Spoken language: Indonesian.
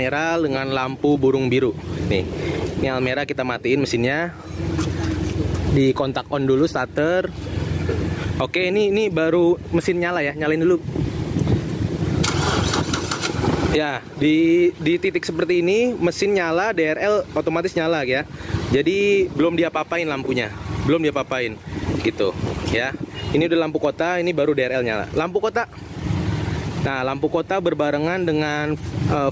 Almera dengan lampu burung biru nih ini Almera kita matiin mesinnya di kontak on dulu starter oke ini ini baru mesin nyala ya nyalain dulu Ya, di di titik seperti ini mesin nyala, DRL otomatis nyala ya. Jadi belum diapa-apain lampunya. Belum diapa-apain gitu, ya. Ini udah lampu kota, ini baru DRL nyala. Lampu kota. Nah, lampu kota berbarengan dengan uh,